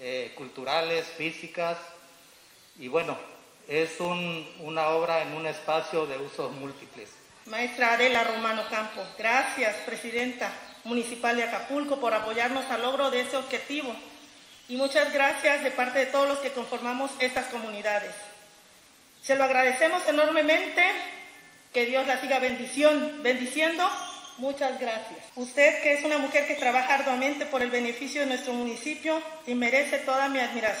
eh, culturales, físicas, y bueno, es una obra en un espacio de usos múltiples. Maestra Adela Romano Campos, gracias, Presidenta Municipal de Acapulco, por apoyarnos al logro de ese objetivo. Y muchas gracias de parte de todos los que conformamos estas comunidades. Se lo agradecemos enormemente. Que Dios la siga bendición, bendiciendo. Muchas gracias. Usted, que es una mujer que trabaja arduamente por el beneficio de nuestro municipio y merece toda mi admiración